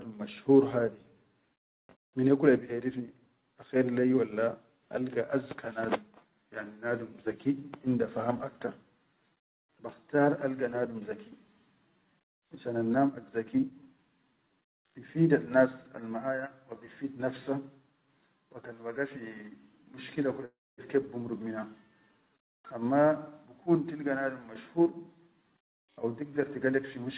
mashur hadi mine kula biʼerfni akher lai walla alga azka nadum, yani nadum zaki inda faham aktar bakhtaar alga nadum zaki, finshan annam azzaki bifidannas almaʼaya, wa bifid bafsa wa kan waga fi mushkila kula kef bimuruk mina, amma bikun tilga nadum mash-hur haw tigdar tiga lek fi